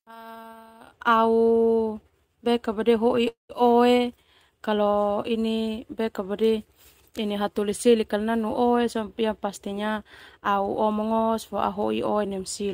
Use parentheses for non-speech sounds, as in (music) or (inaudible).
Au (hesitation) hoi oe kalo (hesitation) hataholi selik nanu oe sona au omong fo au hoi oe neme